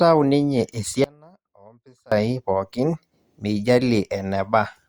ninye esiana ompisai pookin meijalie enaba